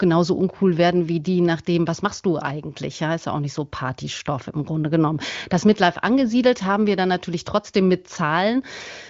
genauso uncool werden wie die nach dem, was machst du eigentlich? Ja, ist ja auch nicht so Partystoff im Grunde genommen. Das Midlife angesiedelt haben wir dann natürlich trotzdem mit Zahlen.